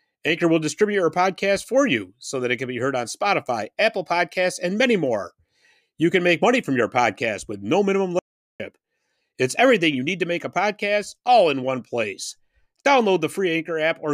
Anchor will distribute your podcast for you so that it can be heard on Spotify, Apple Podcasts, and many more. You can make money from your podcast with no minimum listenership. It's everything you need to make a podcast all in one place. Download the free Anchor app or